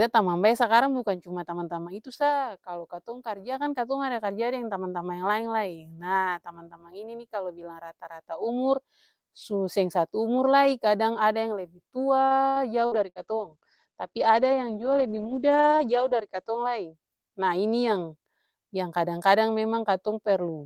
beta tamang bae sakarang bukan cuma tamang-tamang itu sa, kalu katong karja kan katong ada karja deng tamang-tamang yang laeng lai. Nah tamang-tamang ini-nih kalu bilang rata-rata umur su seng satu umur lai kadang ada yang lebe tua jao dari katong, tapi ada yang jao lebe muda jao dari katong lai. Nah ini yang yang kadang-kadang memang katong perlu